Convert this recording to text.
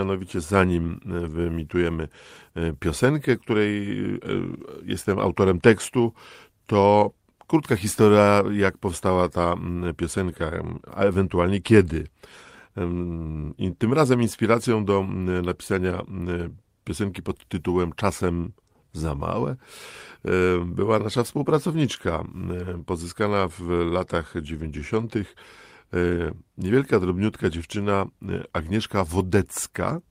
mianowicie zanim wyemitujemy piosenkę, której jestem autorem tekstu, to Krótka historia, jak powstała ta mm, piosenka, a ewentualnie kiedy. I tym razem inspiracją do mm, napisania mm, piosenki pod tytułem Czasem za małe była nasza współpracowniczka, pozyskana w latach 90. Niewielka, drobniutka dziewczyna Agnieszka Wodecka,